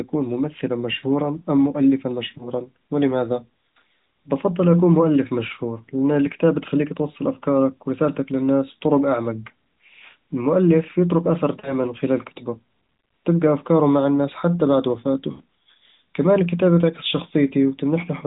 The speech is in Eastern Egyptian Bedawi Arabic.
تكون ممثلًا مشهورًا أم مؤلفًا مشهورًا؟ ولماذا؟ بفضّل أكون مؤلف مشهور، لأن الكتابة تخليك توصل أفكارك ورسالتك للناس بطرق أعمق المؤلف يترك أثرًا دايمًا من خلال كتبه، وتبقى أفكاره مع الناس حتى بعد وفاته كمان الكتابة تعكس شخصيتي وتمنحني